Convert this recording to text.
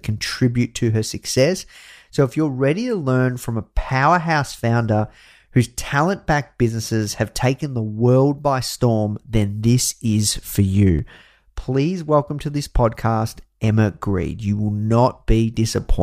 contribute to her success. So, if you're ready to learn from a powerhouse founder whose talent backed businesses have taken the world by storm, then this is for you. Please welcome to this podcast Emma Grede. You will not be disappointed.